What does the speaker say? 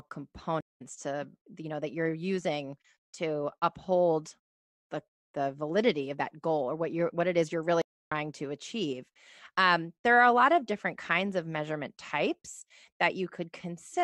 components to you know that you're using to uphold the the validity of that goal or what you're what it is you're really trying to achieve um, there are a lot of different kinds of measurement types that you could consider